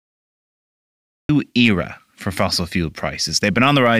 now new era for fossil fuel prices. They've been on the rise